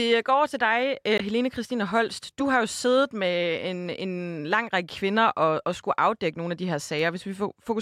vi øh, går over til dig, øh, Helene Christine Holst, du har jo siddet med en, en lang række kvinder og, og skulle afdække nogle af de her sager. Hvis vi fokuserer